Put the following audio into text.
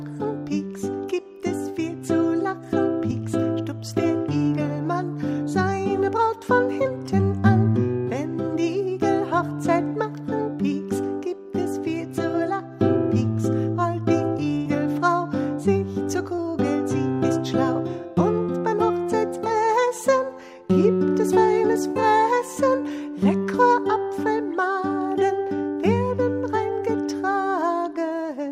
machen, Pieks, gibt es viel zu lachen, Pieks, stupst der Igelmann seine Braut von hinten an. Wenn die Igel Hochzeit machen, Pieks, gibt es viel zu lachen, Pieks, rollt die Igelfrau sich zur Kugel, sie ist schlau. Und beim Hochzeitsessen gibt es feines Fressen, leckere Apfelmahl.